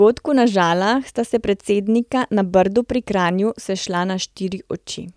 dogodku na Žalah sta se predsednika na Brdu pri Kranju sešla na štiri oči.